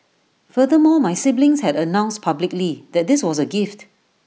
furthermore my siblings had announced publicly that this was A gift